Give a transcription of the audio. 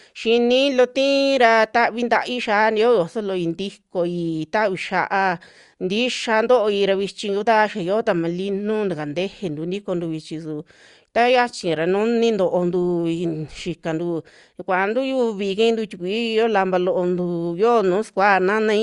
xiini loo tiira tavi taai xia'a yoo yoso looi tikoi tavi xia'a, ntixaa tooi ra vichi kutaa xaa yoota malinu tukantejentu tikontu vichi su taa xiachi ra nuni toontu i- xikantu, kuantu yuvi kiintu tikui yoo lampa loontu yio nuu sakua nani